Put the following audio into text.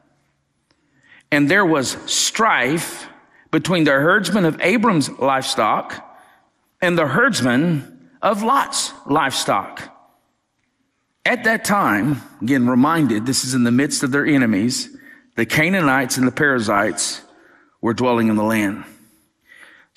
And there was strife between the herdsmen of Abram's livestock and the herdsmen of Lot's livestock. At that time, again reminded, this is in the midst of their enemies, the Canaanites and the Perizzites were dwelling in the land.